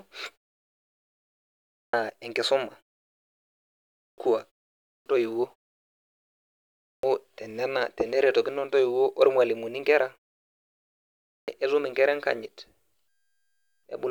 enkisuma orkuak ontoiwuo enyenak ntoiwuo ormalimuni onkera etum nkera enkanyit nebulu